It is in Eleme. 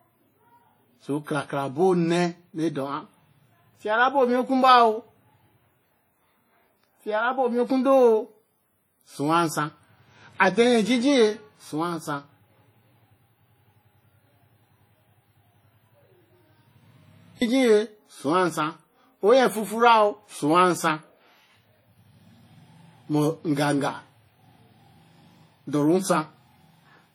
so kara kara bo ne re dor er fiȳa ru abe owi ku mba fiya ru abe o wī oku odo. atan yen jiji ye swwa nsan. ō yen fu fure su wa nsan. mur nga ga doru nsan